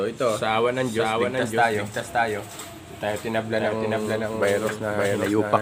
ito, sa awa ng Diyos, ligtas tayo. Tayo tinabla ng virus na